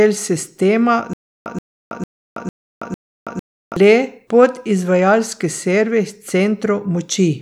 del sistema le podizvajalski servis centrov moči.